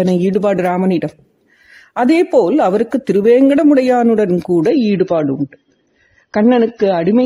ஈடுபாடு ராமனிடம் அதேபோல் அவருக்கு திருவேங்கடமுடையானுடன் கூட ஈடுபாடு உண்டு கண்ணனுக்கு அடிமையாக